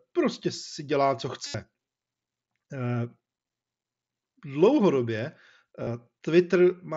prostě si dělá, co chce. E, dlouhodobě Eh, Twitter